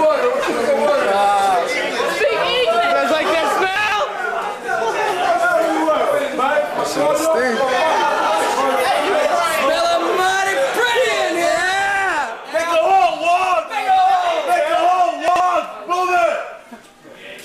on, come on.